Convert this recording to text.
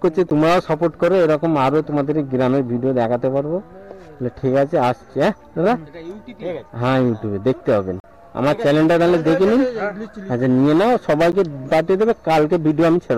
করছে তোমরাও সাপোর্ট করো এরকম আরও তোমাদের গ্রামের ভিডিও দেখাতে পারবো ঠিক আছে আসছি হ্যাঁ দাদা হ্যাঁ ইউটিউবে দেখতে পাবেন আমার চ্যানেলটা তাহলে হ্যাঁ, দেখে নিন হ্যাঁ, হ্যাঁ, আচ্ছা নিয়ে নাও সবাইকে পাঠিয়ে দেবে কালকে ভিডিও আমি ছেড়ে